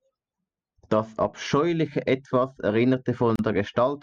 Das abscheuliche Etwas erinnerte von der Gestalt